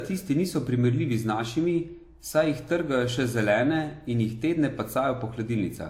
tisti niso primerljivi z našimi, saj jih trgajo še zelene in jih tedne pacajo po hladilnicah.